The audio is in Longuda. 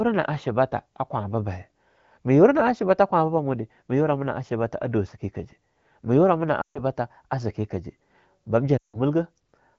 na'a shibatah, a kwahnba baye, ma yurah na'a shibata kwahnba bamu de ma yurah ma na'a shibata dosikeh kaje, mayurah ma na'a shibatah a zikekaje, ban jarahgah milgah